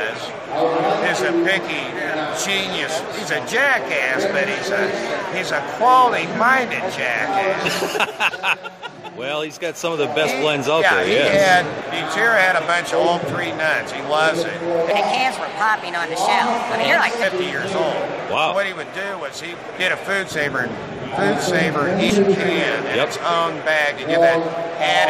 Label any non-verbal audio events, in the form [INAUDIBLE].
is a picky genius. He's a jackass, but he's a he's a quality-minded jackass. [LAUGHS] well, he's got some of the best he, blends out yeah, there. Yeah, he yes. had Butera had a bunch of old Three Nuns. He loves it, and the cans were popping on the shelf. I mean, yes. you're like 50 years old. Wow. So what he would do was he get a food saver, food saver each can in yep. its own bag to get that added